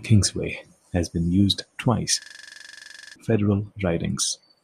Kingsway" has been used twice federal ridings.